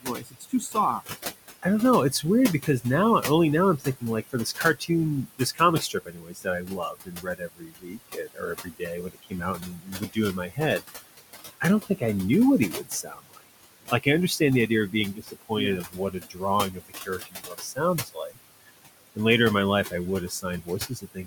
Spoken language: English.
voice. It's too soft. I don't know. It's weird because now, only now, I'm thinking like for this cartoon, this comic strip, anyways, that I loved and read every week or every day when it came out and, and would do in my head. I don't think I knew what he would sound like. Like I understand the idea of being disappointed yeah. of what a drawing of the character you love sounds like. And later in my life, I would assign voices to things,